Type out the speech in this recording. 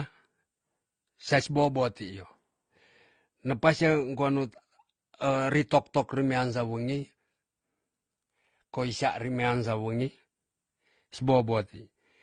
sais bobot ti yo. nepa sea kuan nu ritok tok rimean sawengi ko sya rimean sawengi si bobot ti.